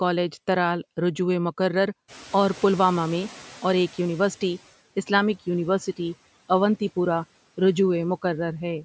College Tral رجوع مکرر اور پلوامہ میں اور ایک university Islamic university Awantipora رجوع مکرر ہے ۔